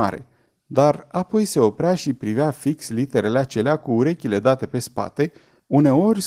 mare, dar apoi se oprea și privea fix literele acelea cu urechile date pe spate, uneori